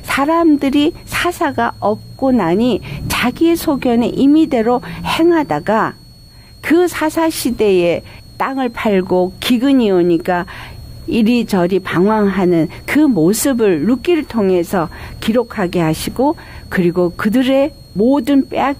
사람들이 사사가 없고 나니 자기 소견에 임의대로 행하다가 그 사사 시대에 땅을 팔고 기근이 오니까 이리저리 방황하는 그 모습을 루기를 통해서 기록하게 하시고 그리고 그들의 모든